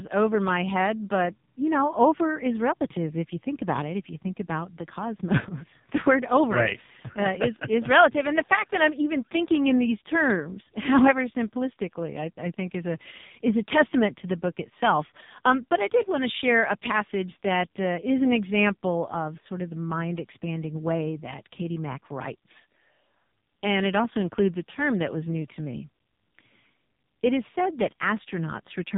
over my head, but you know, over is relative if you think about it. If you think about the cosmos, the word over uh, right. uh, is, is relative. And the fact that I'm even thinking in these terms, however simplistically, I, I think is a, is a testament to the book itself. Um, but I did want to share a passage that uh, is an example of sort of the mind expanding way that Katie Mack writes. And it also includes a term that was new to me. It is said that astronauts returning